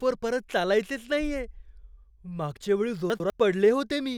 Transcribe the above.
परत चालायचेच नाहीये. मागच्या वेळी जोरात पडले होते मी.